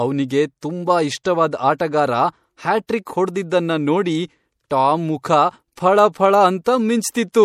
ಅವ್ನಿಗೆ ತುಂಬಾ ಇಷ್ಟವಾದ್ ಆಟಗಾರ ಹ್ಯಾಟ್ರಿಕ್ ಹೊಡ್ದಿದ್ದನ್ನ ನೋಡಿ ಟಾಮ್ ಮುಖ ಫಳಫಳ ಅಂತ ಮಿಂಚ್ತಿತ್ತು.